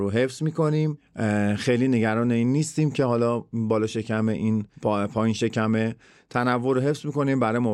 رو حفظ میکنیم خیلی نگران این نیستیم که حالا بالا شکم این پا، پایین شکم تنوع رو حفظ میکنیم برای